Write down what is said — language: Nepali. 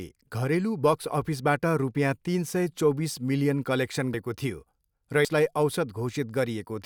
घरेलु बक्स अफिसबाट रुपियाँ तिन सय चौबिस मिलियन कलेक्सन गरेको थियो र यसलाई औसत घोषित गरिएको